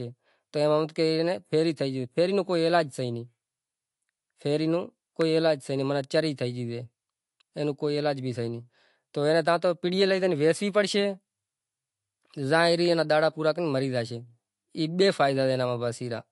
ای کاریگر ہوئے زکو